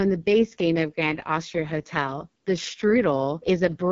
in the base game, Grand Austria Hotel, the strudel is a brown